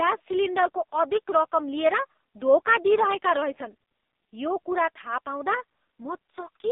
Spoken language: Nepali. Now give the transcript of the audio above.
ग्यास सिलिन्डरको अधिक रकम लिएर धोका दिइरहेका रहेछन्। यो कुरा थाहा पाउँदा म चकित